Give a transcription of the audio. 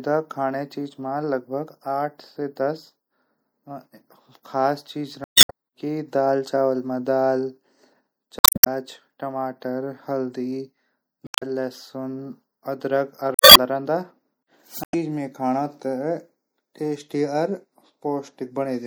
खाण चीज मा लगभग आठ से दस दाल चावल मा दाल प्याज टमाटर हल्दी लहसुन अदरक रैंदा चीज खाणू थै टेस्टी और पौष्टिक बणै